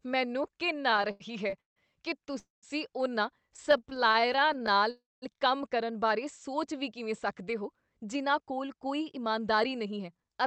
ਮੈਨੂੰ ਘਿਣ ਆ ਰਹੀ ਹੈ ਕੀ ਤੁਸੀਂ ਉਨ੍ਹਾਂ ਸਪਲਾਇਰਾਂ ਨਾਲ ਕੰਮ ਕਰਨ ਬਾਰੇ ਸੋਚ ਵੀ ਕਿਵੇਂ ਸਕਦੇ ਹੋ ਜਿੰਨਾਂ ਕੋਲ ਕੋਈ ਇਮਾਨਦਾਰੀ ਨਹੀਂ ਹੈ